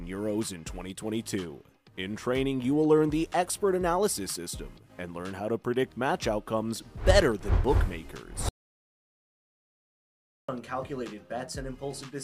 euros in 2022. In training, you will learn the expert analysis system and learn how to predict match outcomes better than bookmakers. uncalculated bets and impulsive